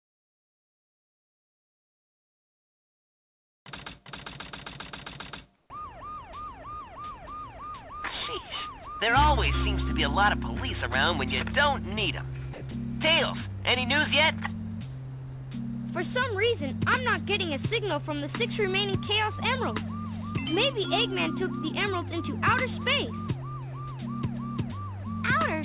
There always seems to be a lot of police around when you don't need them. Tails, any news yet? For some reason, I'm not getting a signal from the six remaining Chaos Emeralds. Maybe Eggman took the emeralds into outer space. Outer